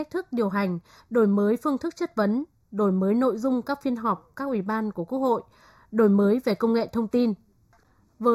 cách thức điều hành, đổi mới phương thức chất vấn, đổi mới nội dung các phiên họp các ủy ban của Quốc hội, đổi mới về công nghệ thông tin. Với